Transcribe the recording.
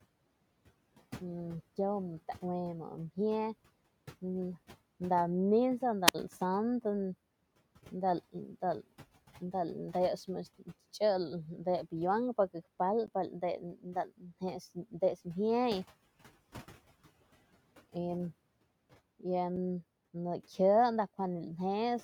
Kiau taue mjie nda minsa nda lasant nda landep kiuang pa gapal pa nda ndes mjie u kji kjuande nda lanjeus